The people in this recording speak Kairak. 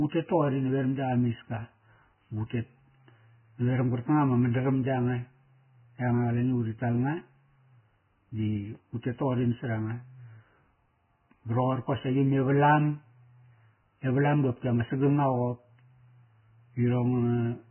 Utet toqori naveram yak amiska, ba utet naveram qarkanga ma mandaram yanga, yanga qalani uri tal nga, di utet toqori nasaranga. Ba roqorko saqi me velam, e velam di opki ama saganga qop. Irong nga,